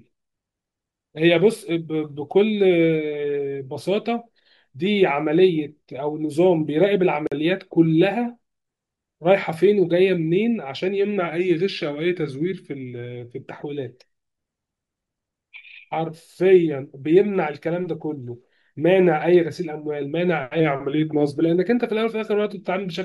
هي بص ب- بكل بساطه دي عمليه او نظام بيراقب العمليات كلها رايحه فين وجايه منين عشان يمنع اي غش او اي تزوير في ال- في التحويلات حرفيا بيمنع الكلام ده كله مانع اي غسيل اموال مانع اي عمليه نصب لانك انت في الاول وفي الاخر وقت بتتعامل بشكل